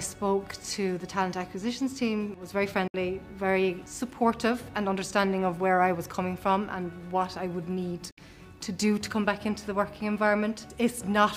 spoke to the talent acquisitions team, it was very friendly, very supportive and understanding of where I was coming from and what I would need to do to come back into the working environment. It's not